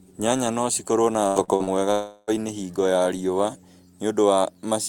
Nyanya no cikorũo na thogora mwega thoko-inĩ hingo ya riũwa nĩũndu wa maciaro